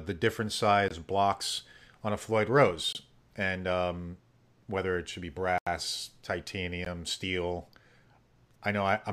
the different size blocks on a Floyd Rose and um, whether it should be brass, titanium, steel. I know I